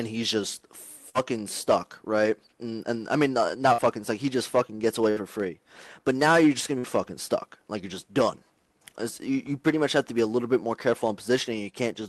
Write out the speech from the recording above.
he's just fucking stuck, right? And, and I mean, not, not fucking stuck. He just fucking gets away for free. But now you're just gonna be fucking stuck. Like you're just done you, pretty much have to be a little bit more careful on positioning. You can't just